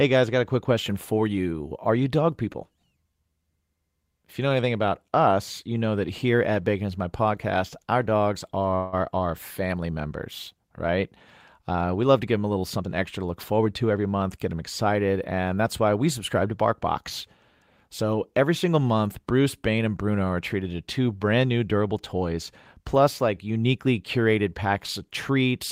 Hey guys, I got a quick question for you. Are you dog people? If you know anything about us, you know that here at Bacon's My Podcast, our dogs are our family members, right? Uh, we love to give them a little something extra to look forward to every month, get them excited, and that's why we subscribe to BarkBox. So every single month, Bruce, Bane, and Bruno are treated to two brand new durable toys plus like uniquely curated packs of treats.